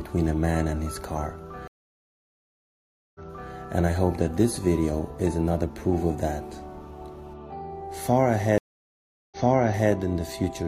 between a man and his car, and I hope that this video is another proof of that. Far ahead in the future